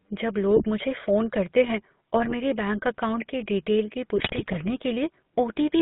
जब लोग मुझे फोन करते हैं और मेरे बैंक अकाउंट के डीटेल की पुष्टि करने के लिए ओ.टी.पी.